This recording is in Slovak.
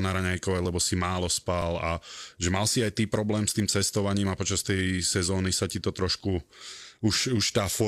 na raňajkovať, lebo si málo spal a že mal si aj ty problém s tým cestovaním a počas tej sezóny sa ti to trošku už, už tá